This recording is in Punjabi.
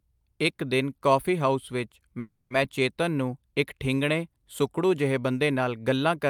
ਇਕ ਦਿਨ ਕਾਫੀ ਹਾਊਸ ਵਿਚ ਮੈਂ ਚੇਤਨ ਨੂੰ ਇਕ ਠਿੰਗਣੇਂ, ਸੁਕੜੂ ਜਹੇ ਬੰਦੇ ਨਾਲ ਗੱਲਾਂ